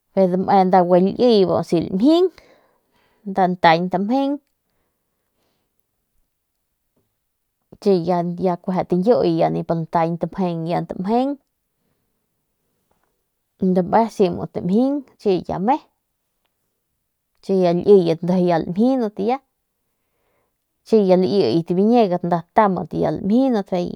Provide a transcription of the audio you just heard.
ne njeng chi ya tañyuy ya nip lantañ tamjen ya njeng dame bi mu si tamjin chi ya me chi ya liyet ndujuy ya lamjinat ya chi ya laiyat biñegat ya nda tambat ya lamjinat y ya